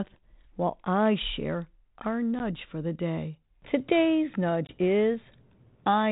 while I share our nudge for the day. Today's nudge is I